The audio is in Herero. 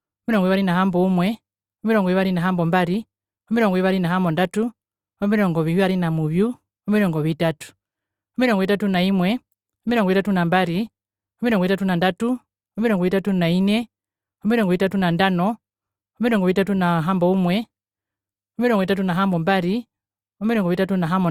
omirongo vivari na hamboumwe, omirongo vivari na hambombari, omirongo vivari na hambondatu, omirongo vivari na muvyu, omirongo vitatu, omirongo vitatu na imewe, omirongo vitatu na mbari, omirongo vitatu na ndatu, omirongo vitatu na ine, omirongo vitatu na ndano, omirongo vitatu na hamboumwe, omirongo vitatu na hambombari, omirongo vitatu na